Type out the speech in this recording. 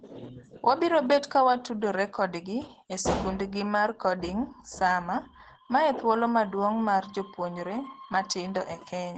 Wabiro bet kawatudre kodgi e sikundgi mar Coding Summer, mae thuolo maduong'mar jopuonjre matindo e Kenya.